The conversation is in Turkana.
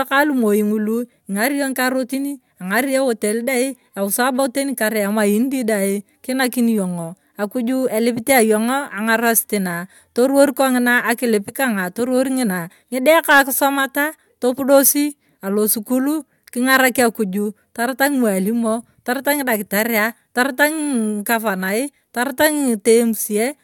ng’imwaka lumoi ng’ulu, ung’ari yong ngika rotini, ang’ari ewotel, dai, ewosai bo teni karai emaindi dai kiinakini yong’o, akuju kelipiti agng’o yong’o ang’arasit na toruwar kong’ina akilip kang’a toruwar ng’ina, ng’ide kaa kisomata, topodosi alosukul kingarak akuju tarata ng’imwalimo, tarata ng’idakitaria, tairata ng’ii ng’ikavanai, tarata ng’ii ta emusie.